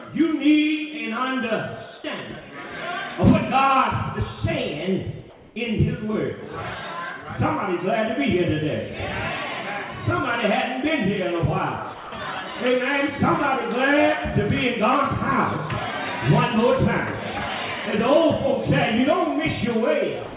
you need an understanding of what God is saying in his word. Somebody glad to be here today. Somebody hadn't been here in a while. Amen. Somebody glad to be in God's house one more time. As the old folks say, you don't miss your well.